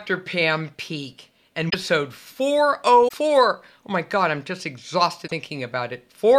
Pam Peek, and episode 404. Oh my God, I'm just exhausted thinking about it.